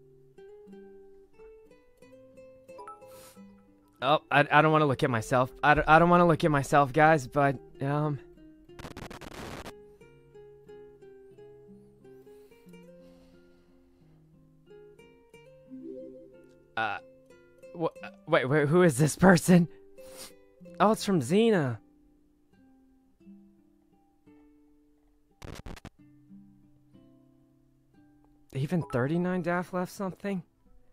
Oh, I, I don't want to look at myself. I don't, I don't want to look at myself, guys, but, um... Uh, wh wait, wait, who is this person? Oh, it's from Xena. even 39daph left something?